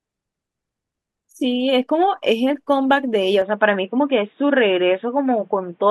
Sí, es como, es el comeback de ella, o sea, para mí como que es su regreso como con